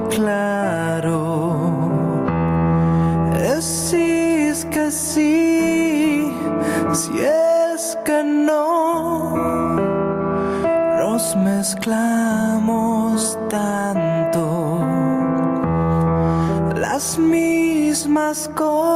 claro. Es que sí. mezclamos tanto las mismas